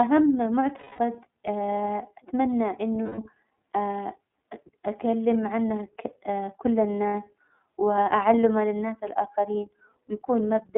أهم معتقد أتمنى إنه أكلم عنه كل الناس وأعلمه للناس الآخرين، ويكون مبدأ